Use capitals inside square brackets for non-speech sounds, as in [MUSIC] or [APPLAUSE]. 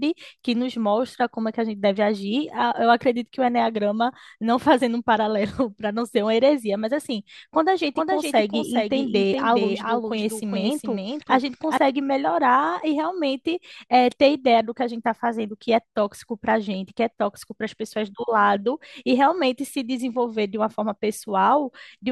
que nos mostra como é que a gente deve agir. A- Eu acredito que o enneagrama, não [LAUGHS] fazendo um paralelo [LAUGHS] para não ser uma heresia, mas assim, quando a gente consegue entender à luz do conhecimento, a gente consegue melhorar e realmente eh, ter ideia do que a gente está fazendo, que é tóxico para a gente, que é tóxico para as pessoas do lado e realmente se desenvolver de uma forma pessoal, de